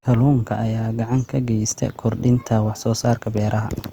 Kalluunka ayaa gacan ka geysta kordhinta wax soo saarka beeraha.